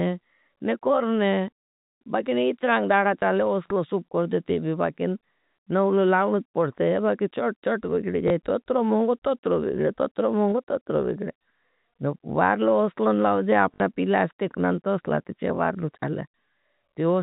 नहीं कोरने, बारला हितरांग दाड़ा चाले, उसलो सूप करजे, तीभी बारला नवलो लावने पड़ते। बारला चट चट विगड़ी जाए, तोत्रो मुंगो, तोत्रो विगड़े, तोत्रो मुंगो, तोत्रो विगड़े, बारलो उसलो लावजे। आपने पी लास्टिक नांत उसलाती चे, बारलो चाले,